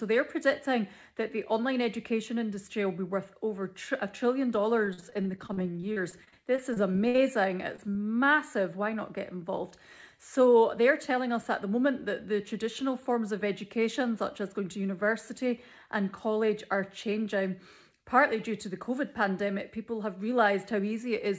they're predicting that the online education industry will be worth over tr a trillion dollars in the coming years. This is amazing. It's massive. Why not get involved? So they're telling us at the moment that the traditional forms of education, such as going to university and college, are changing partly due to the COVID pandemic, people have realised how easy it is